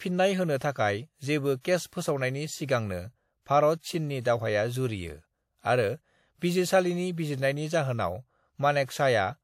फिन्नाय होनो थाखाय जेबो केस फोसावनायनि सिगांनो भारत-चीननि दावहाया जुरियो आरो बिजिरसालिनि बिजिरनायनि जाहोनाव मानेकशॉआ